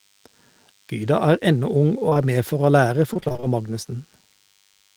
Gyda er ennå ung og er med for å lære, forklarer Magnussen.